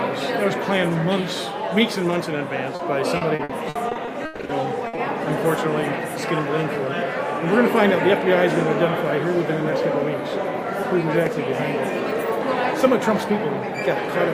cause. That was planned months, weeks and months in advance by somebody that, you know, unfortunately is getting blamed for it. And we're going to find out, the FBI is going to identify here within the next couple of weeks who's exactly behind it. Some of Trump's people got caught up